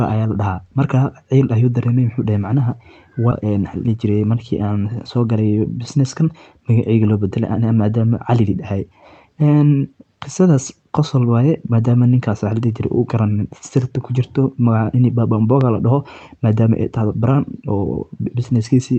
ayaa la dhahaa markaa ay la yidhi dareemay muujinay macnaha way ay leejirey malkii aan soo galay business kan magaci gelo badan aan maadaama calidi dhahay. Qisadas qas alwaaye maadaama ninkaas xiradii jir u garan sidoo kale ku jirto magaca. Baaban bogga la dhaho. Maadaama eed taa brand oo business kiisi